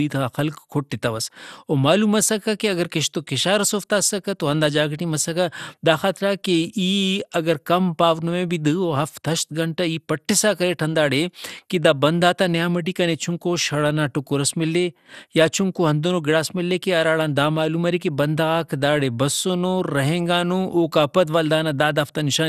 بھی دا خلک کُٹتوس۔ او معلوم مسکہ کہ اگر کشت ؤ کشارس اوفتا اسکہ تو ہندا جاگہ ٹی مسکہ دا خاطران کہ ای اگر کم پاو نمے بھی ہفت ہشت گھنٹہ ای پٹسا کریٹ ہنداڑے کہ دا بنداتا نیام ٹی کنے چُھنکو شڑ ئنا ٹکر ئس ملے یا چُھنکو ہندنو گڑاس ملے کہ ہراڑان دا معلوم مرے کہ بندغاک داڑے بسنو رہینگانو اوکا پد ولدانا دا دافتیان شڑ